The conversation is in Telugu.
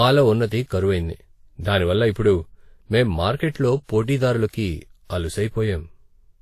మాలో ఉన్నతి కరువైంది, దానివల్ల ఇప్పుడు మేం మార్కెట్లో పోటీదారులకి అలుసైపోయాం.